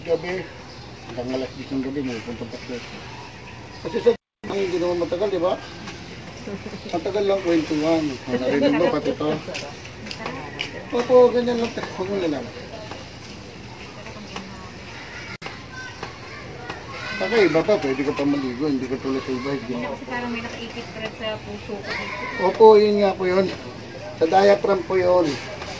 gabi, hanggang alas 10 ng gabi, pupunta pa siya. Kasi sa ang hindi naman matagal, di ba? Matagal lang kwentuhan. Narinig mo pati to. Opo, ganyan lang. Huwag mo nalaman. Okay, iba pa, pwede ka pa maligo, hindi ka tulad sa iba. Hindi kasi parang may nakaipit ka sa puso ko. Opo, yun nga po yun. Sa diaphragm po yun.